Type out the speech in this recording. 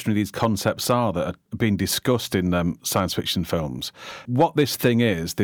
these concepts are that are being discussed in um, science fiction films. What this thing is,